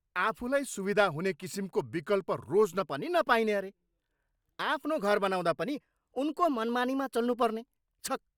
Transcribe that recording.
आफूलाई सुविधा हुने किसिमको विकल्प रोज्न पनि नपाइने अरे! आफ्नो घर बनाउँदा पनि उनको मनमानीमा चल्नु पर्ने! छक्क